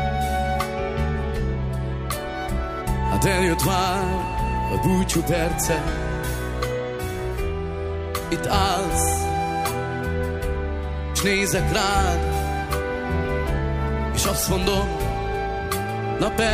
Hát eljött már a búcsú perce Itt állsz És nézek rád És azt mondom Na